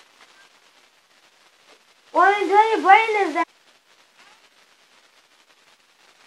your brain is